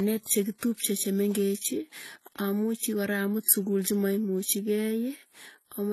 anet chekitupche chemengechi, amuchi kora amut sukul chimaimuchigeiyi.